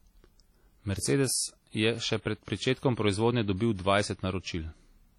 Mercedes je še pred pričetkom proizvodnje dobil dvajset naročil.